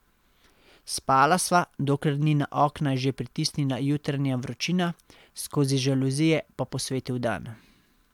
Spala sva, dokler ni na okna že pritisnila jutranja vročina, skozi žaluzije pa posvetil dan.